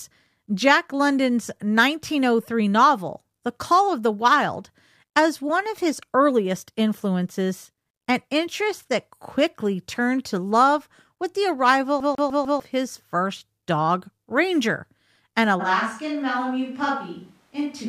Jack London's 1903 novel, The Call of the Wild, as one of his earliest influences, an interest that quickly turned to love with the arrival his first dog, Ranger, an Alaskan Malamute puppy, in